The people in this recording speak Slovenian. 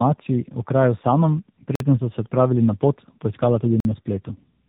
informacij o kraju samem, preden so se odpravili na pot, poiskala tudi na spletu.